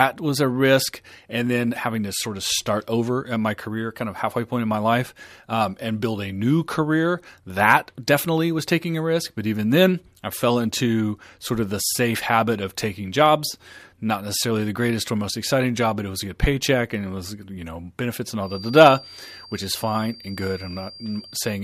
was a risk. And then having to sort of start over at my career, kind of halfway point in my life, um, and build a new career, that definitely was taking a risk. But even then, I fell into sort of the safe habit of taking jobs, not necessarily the greatest or most exciting job, but it was a good paycheck and it was, you know, benefits and all da da da, which is fine and good. I'm not saying